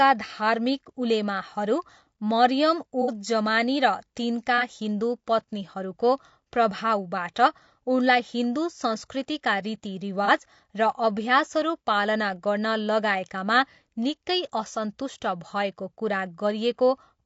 धार्मिक उलेमाहरू मरियम उज जमानी, र तिनका हिन्दु पत्नीहरूको प्रभावबाट उनलाई हिन्दु संस्कृतिका रीतिरिवाज र अभ्यासहरू पालना गर्न लगाएकामा निकै असन्तुष्ट भएको कुरा गरिएको